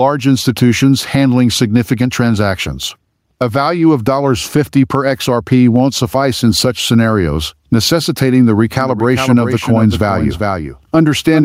large institutions handling significant transactions. A value of $50 per XRP won't suffice in such scenarios, necessitating the recalibration of the coin's value. Understanding